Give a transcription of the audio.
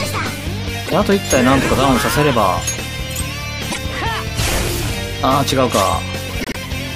あと1体なんとかダウンさせればああ違うか